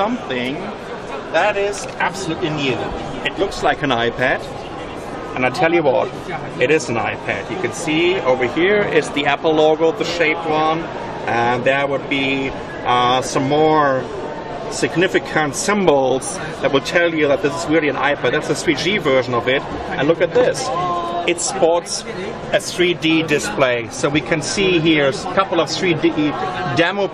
something that is absolutely new. It looks like an iPad, and I tell you what, it is an iPad. You can see over here is the Apple logo, the shaped one, and there would be uh, some more significant symbols that will tell you that this is really an iPad. That's the 3G version of it. And look at this. It sports a 3D display. So we can see here a couple of 3D demo